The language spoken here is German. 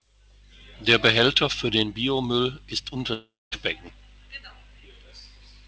Der Behälter für den Biomüll ist unter Waschbecken.